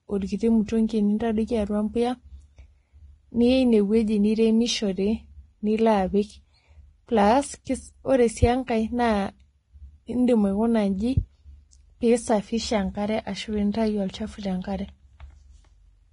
orkiti mutungi nintadoki atua empuya niya inewueji niremishore nilo apik plus ore si enkae na indimaikuna nji pi safisha enkare ashu pintau olchafu tenkare.